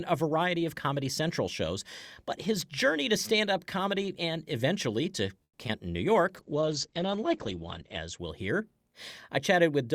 a variety of Comedy Central shows. But his journey to stand up comedy and eventually to Canton, New York was an unlikely one, as we'll hear. I chatted with